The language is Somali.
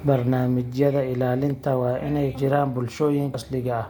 Barnaamijyada ilaalinta waa inay jiraan bulshooyinka asaliga ah.